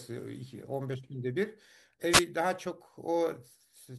iki- 15 günde bir. Evi daha çok o